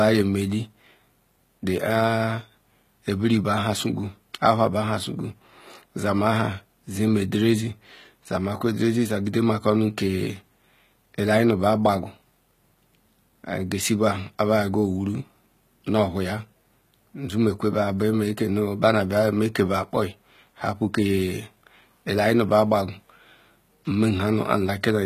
yr emely le aberi mba hesudu, aher mba hecudy zama hi zama ku telerazi zade maku ma ke le nyehele ba bakgu ehi gasi ba gi nu uwaru nu lhuya husu nu kewe ba me ki mbapo hapu ki nyoule mba